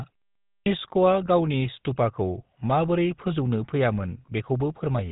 कनिष्कआ गावनि स्तूपाखौ माबोरै फोजौनो फैयामोन बेखौबो फोरमायो।